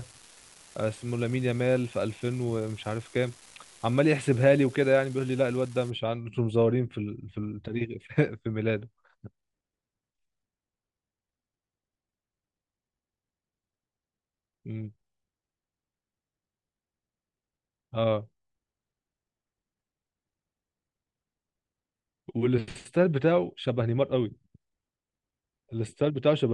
آه، اسمه لامين يامال في 2000 ومش عارف كام عمال يحسبها لي وكده يعني بيقول لي لا الواد ده مش عنده انتوا مزورين في ال- في التاريخ في ميلاده مم. اه والستايل بتاعه شبه نيمار قوي الستايل بتاعه شبه